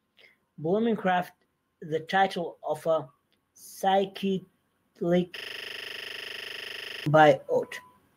"Blumenkraft" is the title of a psychedelic by Ott.